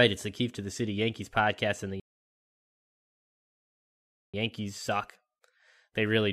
right, it's the Keefe to the City Yankees podcast, and the Yankees suck. They really